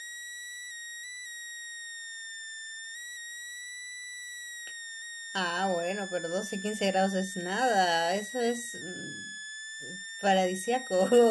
Ah, bueno, pero 12 15 grados es nada. Eso es mm, paradisíaco.